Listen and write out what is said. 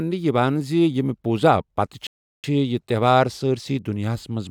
مانٛنہٕ یِوان زِ ییٚمہِ پوٗزایہ پتہٕ چھٗ یہِ تہوار سٲرِسٕے دُنیاہس منٛز